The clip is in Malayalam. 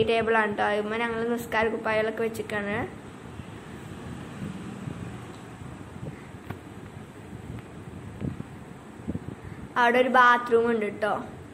ടേബിളാണ് കേട്ടോ അതുമ്പോൾ ഞങ്ങൾ നിസ്കാര കുപ്പായകളൊക്കെ വെച്ചിരിക്കുകയാണ് അവിടെ ഒരു ബാത്റൂം ഉണ്ട് കേട്ടോ